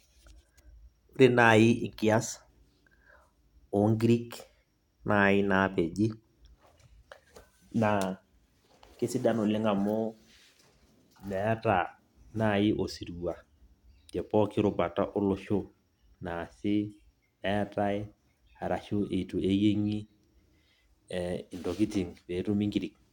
Ore naaji enkias oonkirk naaji naapiji naa keisidai amu meeta naaji osirua tepooki rubara olosho eetai ashuu eitu eyieng'i intokitin peetumi ingirik